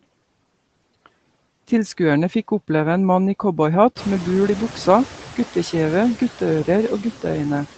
Tilskuerne fikk oppleve en mann i cowboy-hatt, med bul i buksa , guttekjeve, gutteører og gutteøyne.